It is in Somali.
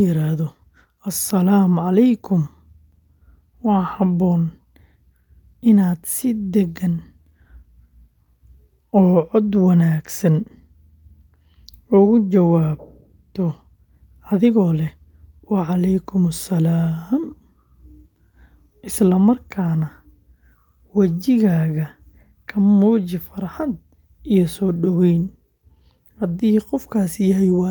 yiraahdo "As-salaamu calaykum," waxaa habboon inaad si deggan oo cod wanaagsan uga jawaabto adigoo leh "Wa calaykum salaam," isla markaana wejigaaga ka muuji farxad iyo soo dhoweyn. Haddii qofkaasi yahay